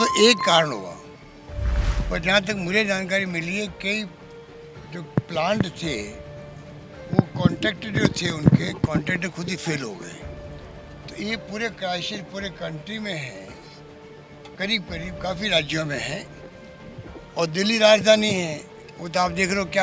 तो एक कारण हुआ पर जहाँ तक मुझे जानकारी मिली है कई जो प्लांट थे वो कॉन्ट्रैक्ट जो थे उनके कॉन्ट्रैक्ट खुद ही फेल हो गए तो ये पूरे क्राइसिस पूरे कंट्री में है करीब करीब काफ़ी राज्यों में है और दिल्ली राजधानी है वो तो आप देख रहे हो क्या